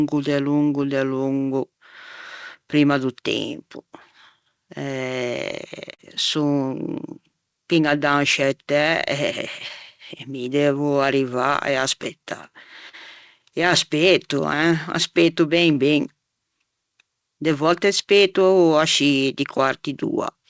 delongo delongo primma do tempo eh son piña d'anscietæ e mi devo arrivâ e aspëtâ, e aspeto eh, aspeto ben ben, de vòtte aspeto ascì di quarti d'oa,